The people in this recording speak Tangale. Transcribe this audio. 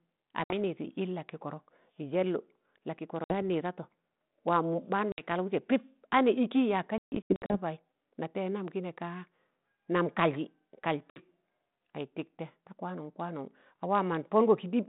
amị njịdụ ịs yịl- Lakị kọrọk ịs yẹllụ La kịkọrọk yaan nịịdatọ waam ɓaan kalụkịjẹ pịp anẹ ịkịị yaag kaljị ị shinkapai natẹịyẹ nam kị nẹ kaa nam kaljị-kalj aị tịktẹ ta kwanun, kwanun a waam mọn pọngọ kị ɗịp